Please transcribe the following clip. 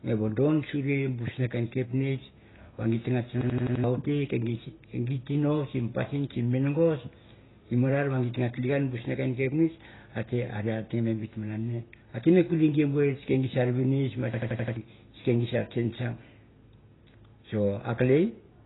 ve vadon share bo sina kain dapnichva git ba changa wotel ken ge tinor sim pasin sim pasin nonogos immatar va ge tilikaran misva kain pasin a tem nor kuli gut sim ge vanic na vanic na sim ge chinohangu, so a klelei